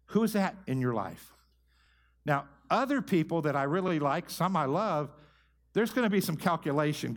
Who's that in your life? Now, other people that I really like, some I love, there's going to be some calculation